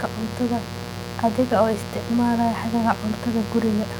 cuntada adiga oo isticmaalaya hadhaaga cuntada guriga.